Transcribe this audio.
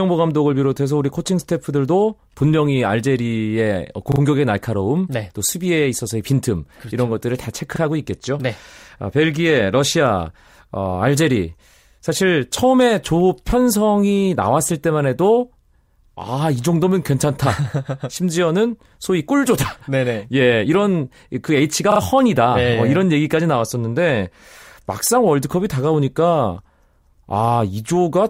감독을 비롯해서 우리 코칭 스태프들도 분명히 알제리의 공격의 날카로움, 네. 또 수비에 있어서의 빈틈 그렇죠. 이런 것들을 다 체크하고 있겠죠. 네. 아, 벨기에, 러시아, 어, 알제리 사실 처음에 조 편성이 나왔을 때만 해도 아, 이 정도면 괜찮다. 심지어는 소위 꿀조다. 네네. 예, 이런 그 H가 헌이다. 네. 뭐 이런 얘기까지 나왔었는데 막상 월드컵이 다가오니까 아, 이조가